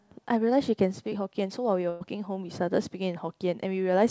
I realized she can speak Hokkien so while we were walking home we started speaking in Hokkien and we realized